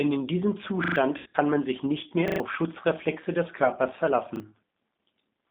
Denn in diesem Zustand kann man sich nicht mehr auf Schutzreflexe des Körpers verlassen.